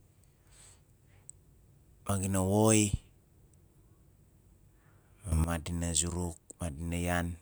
ma ga na woi ma madina zuruk madina yaan